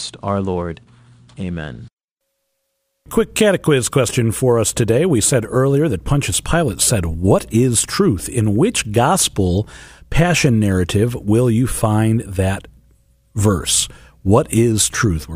our Lord. Amen. Quick catequiz question for us today. We said earlier that Pontius Pilate said, What is truth? In which gospel passion narrative will you find that verse? What is truth? Where